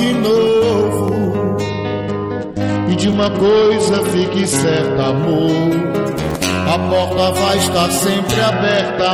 de novo. E de uma coisa fique certa, amor. A porta vai estar sempre aberta,